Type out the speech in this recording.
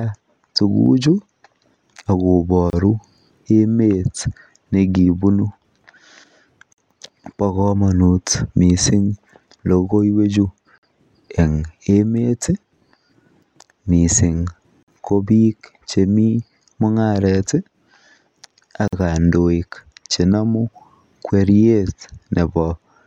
tukuk chuu ak koboru emet nekibunu. Bo komonut missing lokoiwek chuu en emeti missing ko bik chemii mungaret tii ak kondoik chenomu kweriet nebo